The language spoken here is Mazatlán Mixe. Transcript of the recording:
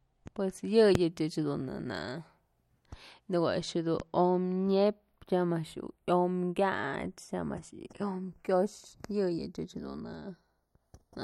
Pues yëyëch ëch jedun nanë nëko'o a'ax jedun om nyep, tyam a'ax dun yom kyach tyam a'ax yom kyox yëyëch ëch dun na